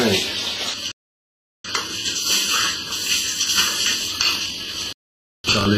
great. diluted